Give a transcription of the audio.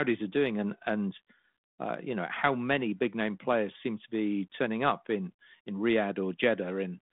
Saudis are doing and and uh, you know how many big name players seem to be turning up in in Riyadh or Jeddah in